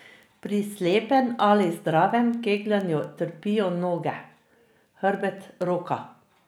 Pri slepem ali zdravem kegljanju trpijo noge, hrbet, roka.